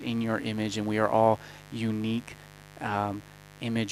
in your image, and we are all unique um, image